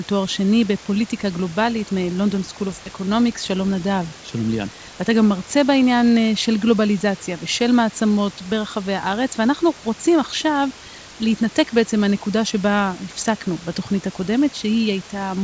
תואר שני בפוליטיקה גלובלית מלונדון סקול אוף אקונומיקס. שלום נדב. שלום ליאן. ואתה גם מרצה בעניין אה, של גלובליזציה ושל מעצמות ברחבי הארץ, ואנחנו רוצים עכשיו להתנתק בעצם מהנקודה שבה הפסקנו בתוכנית הקודמת, שהיא הייתה